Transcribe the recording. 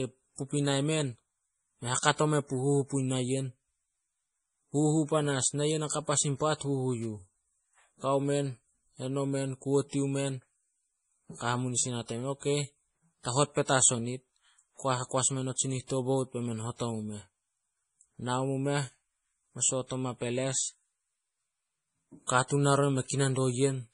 kei pup i nai men, mei hakato me puh hunu puh nayen. Huhu panas, nayen hakap as in paat, huhu yuh. Kao men hen omen, kuo tea omen. Kao hamunisin hate nemen, "Ok, ta hot petas onit." hakoas mao tsinih to boat, be men hot omu meh. Nao mu meh, me soot oma peles, katuun nao ri meh kinan do yen